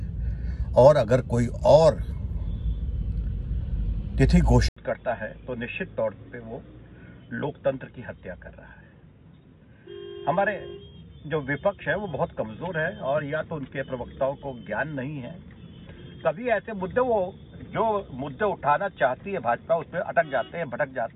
और अगर कोई और तिथि घोषित करता है तो निश्चित तौर पे वो लोकतंत्र की हत्या कर रहा है हमारे जो विपक्ष है वो बहुत कमज़ोर है और या तो उनके प्रवक्ताओं को ज्ञान नहीं है कभी ऐसे मुद्दे वो जो मुद्दे उठाना चाहती है भाजपा उस पर अटक जाते हैं भटक जाते